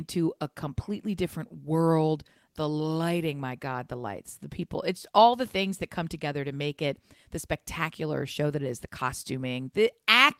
into a completely different world. The lighting, my God, the lights, the people. It's all the things that come together to make it the spectacular show that it is the costuming, the acting,